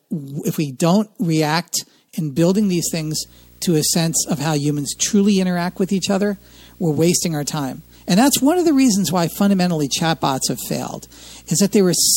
if we don't react in building these things to a sense of how humans truly interact with each other, we're wasting our time. And that's one of the reasons why fundamentally chatbots have failed, is that they were